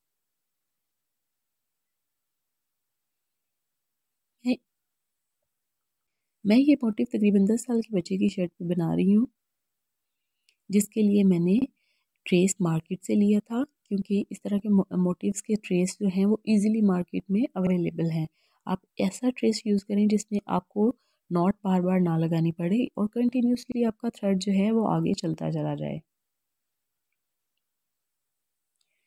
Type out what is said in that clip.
मैं ये मोटिव तकरीबन दस साल के बच्चे की शर्ट पे बना रही हूँ जिसके लिए मैंने ट्रेस मार्केट से लिया था क्योंकि इस तरह के मोटिव्स के ट्रेस जो हैं वो इजीली मार्केट में अवेलेबल हैं आप ऐसा ट्रेस यूज़ करें जिसमें आपको नॉट बार बार ना लगानी पड़े और कंटिन्यूसली आपका थ्रेड जो है वो आगे चलता चला जाए